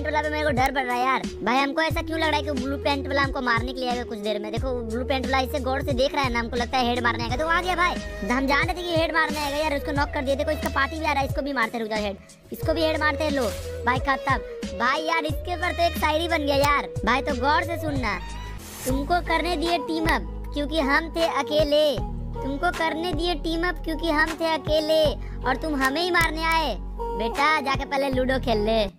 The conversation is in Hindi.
वाला तो मेरे को डर पड़ रहा है यार भाई हमको ऐसा क्यों लग रहा है कि ब्लू पेंट वाला हमको मारने के लिए आएगा कुछ देर में देखो ब्लू पेंट वाला इसे गौर से देख रहा है ना हमको लगता है हेड मारने आएगा तो आ गया भाई तो हम जान रहे थे कि हेड मारने आएगा यार उसको नॉक कर दिए देखो इसका पार्टी भी आ रहा है इसको भी मारते रुक जाओ हेड इसको भी हेड मारते है लो भाई तक भाई यार इसके ऊपर तो एक शायरी बन गया यार भाई तो गौर से सुनना तुमको करने दिए टीम अप क्यूँकी हम थे अकेले तुमको करने दिए टीम अप क्योंकि हम थे अकेले और तुम हमें ही मारने आए बेटा जाके पहले लूडो खेल ले